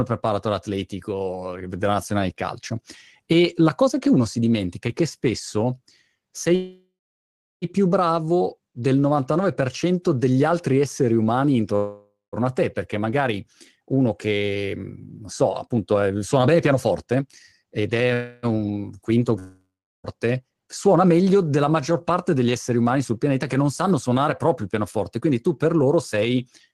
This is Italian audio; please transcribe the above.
il preparatore atletico della nazionale di calcio. E la cosa che uno si dimentica è che spesso sei più bravo del 99% degli altri esseri umani intorno a te, perché magari uno che, non so, appunto, eh, suona bene il pianoforte ed è un quinto pianoforte, suona meglio della maggior parte degli esseri umani sul pianeta che non sanno suonare proprio il pianoforte, quindi tu per loro sei